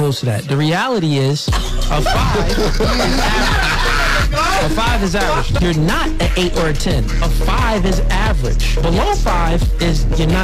close to that. The reality is a five A five is average. You're not an eight or a 10. A five is average. Below five is you're not